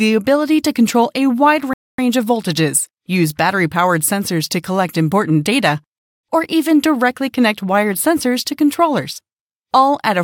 the ability to control a wide range of voltages, use battery powered sensors to collect important data, or even directly connect wired sensors to controllers all at a